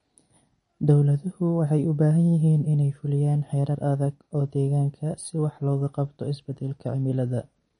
Dawladuhu waxay u baahan yihiin inay fuliyaan xeerar adag oo deegaanka si wax looga qabto isbeddelka cimilada.